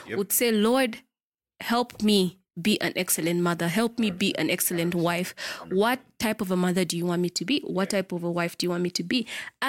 yep. would say, Lord, help me be an excellent mother. Help me be an excellent wife. What type of a mother do you want me to be? What type of a wife do you want me to be?